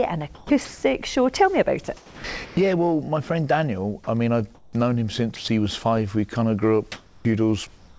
an acoustic show. Tell me about it. Yeah, well, my friend Daniel, I mean, I've known him since he was five. We kind of grew up feudals